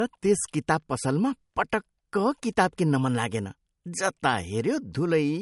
त त्यस किताब पसलमा पटक्क किताब किन्न मन लागेन। जता हेऱ्यो धुलै